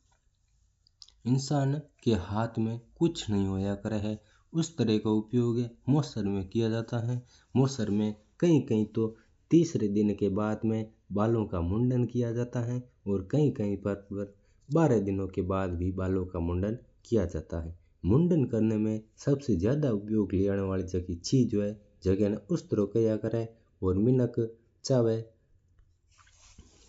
इंसान री हाथ में की कोण हुवा है उस्तरा रा उपयोग नासर में किया जाता है। आ बाल हटवण वास्ता ही कम आया कर्र है जना भी बाल लंबा